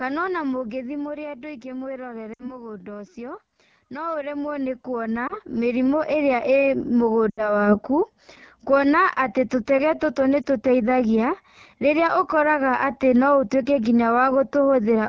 kana ona mũngĩthiĩ mwĩ andũ aingĩ mwĩrorere mũgũnda ũcio, no ũremwo nĩ kuona mĩrimũ ĩrĩa ĩ mũgũnda waku, kuona atĩ tũtege tũtũ nĩtũteithagia, rĩrĩa ũkoraga atĩ no ũtuĩke nginya wa gũtũhũthĩra